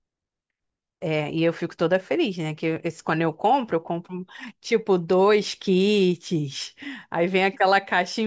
é, e eu fico toda feliz, né? Que esse, quando eu compro, eu compro tipo dois kits. Aí vem aquela caixa